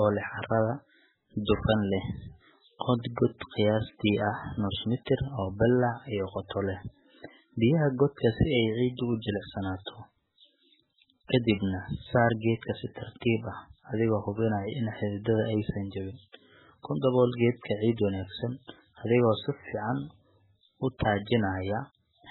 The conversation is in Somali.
aan geed beero. Waxay ahayd anigoo dugsiga dhexe dhigta, waxaan ka qaybgalay maalinta geedka ee deegaanka. Waxaan la aadnay fasalkayga meel bannaan ah oo qorrax leh. Waxaa nala siiyay geedo yaryar, baaldi biyo ah, iyo qalab qodis. Markii aan qodayay godka, runtii waan daalay, laakiin qalbigayga farxad ayuu la buuxsamay. Waxaan si taxaddar leh u geliyay geedka godkii, waxaan ku adkeeyay ciidii, waxaanna siiyay biyo. Intaas ka dib, mar kasta oo roob da’o ama aan halkaas maro, qalbigaygu wuu farxaa